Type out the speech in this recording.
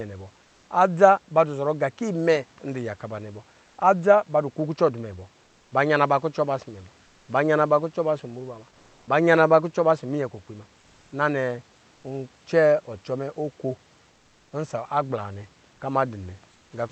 nɛ bɔ, adza ba du zɔrɔ nga kɔ imɛ ndu yaka ba nɛ bɔ, adza ba du kuku cɔ du mɛ bɔ ba yana ba kucɔ ba ɔsɔ mɛ muna ba yana ba kucɔ ba cɔsɔ mru ba muna ba yana ba ku cɔ ba ɔsɔ minyɛ kukpi muna na nɛɛ ncɛ ocɔ mɛ oko ɔsɔ agbla nwa nɛ kɔ ama dunɛ, na kɔ